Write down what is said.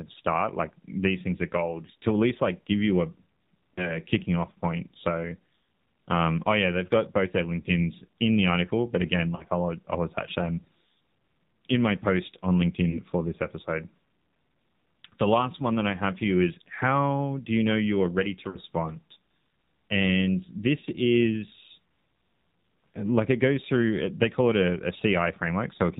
start like these things are gold to at least like give you a, a kicking off point so um, oh yeah they've got both their linkedins in the article but again like i'll i'll attach them in my post on linkedin for this episode the last one that i have for you is how do you know you are ready to respond and this is like it goes through they call it a, a, ci framework so a